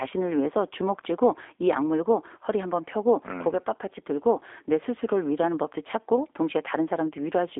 자신을 위해서 주먹 쥐고 이 악물고 허리 한번 펴고 음. 고개 빳빳이 들고 내 스스로를 위로하는 법도 찾고 동시에 다른 사람도 위로할 수